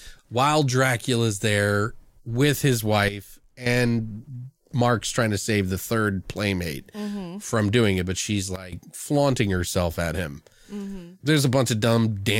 while Dracula's there with his wife and Mark's trying to save the third playmate mm-hmm. from doing it, but she's like flaunting herself at him. Mm-hmm. There's a bunch of dumb